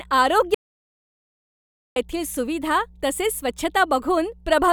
आरोग्य तेथील सुविधा तसेच स्वच्छता बघून प्रभावित